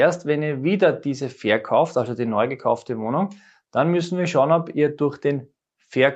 Erst wenn ihr wieder diese verkauft, also die neu gekaufte Wohnung, dann müssen wir schauen, ob ihr durch den Verkauf